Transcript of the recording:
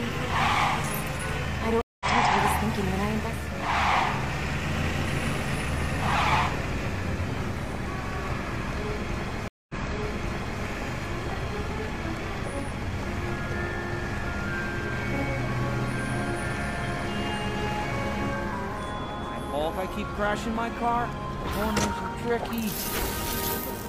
I don't what I was thinking when I invested. My fault, I keep crashing my car. Corners are tricky.